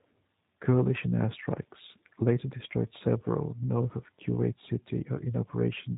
Coalition air strikes later destroyed several north of Kuwait City in Operation